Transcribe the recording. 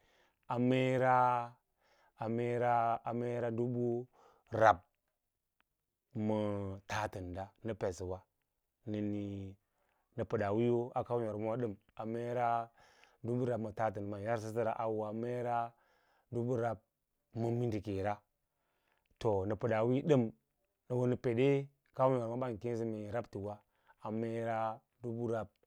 a meera. a meera a meera a meera dubu rab matatan da na pedsawa a nii na pdaa wiiyo da a budu rab ma tatae sara awoa meera dubu rab ma niindikura to na pada wiiyo dam na wona pede kauwo ban keeso mee rabtewa na loto one pede a meera dubu rab